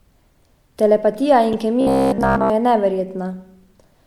Telepatija in kemija med nama je neverjetna.